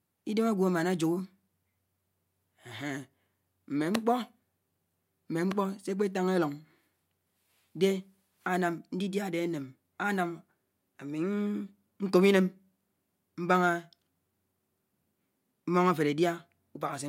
idem agwo amáná ajohó. Mme ñkpọ, mme ñkpọ sé ekpeetáng elong dé anám ndidia anem anám ami nkod iném mbánga mmọng afele edia ubákusén